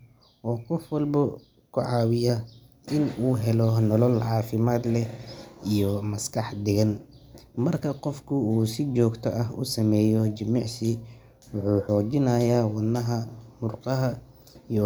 oo qof walba ka caawiya in uu helo nolol caafimaad leh iyo maskax deggan. Marka qofku uu si joogto ah u sameeyo jimicsi, wuxuu xoojinayaa wadnaha, murqaha iyo